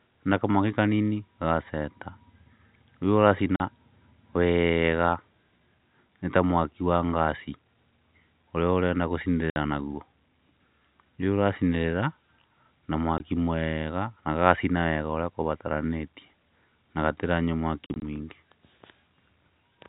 wenda kamwaki kanini, ũgaceta, rĩu ũracina wega nĩ ta mwaki wa ngaci, ũrĩa ũrenda gũcinĩrira naguo, rĩu ũracinĩrĩra na mwaki mwega na gagacina wega ũrĩa gũbataranĩtie na gatiranyua mwaki mũingĩ.